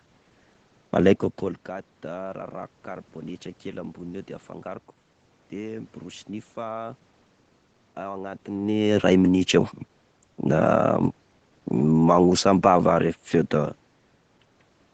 alaiko e colgate da rarahako karibonetra kely ambony eo da afangaroko de miboroso nify a fa ao agnatine ray minitra eo, na magnosam-bava aho refa avy eo da,